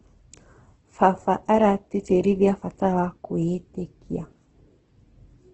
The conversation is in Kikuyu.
Baba aratĩtĩrithia bata wa kwĩĩtĩkia.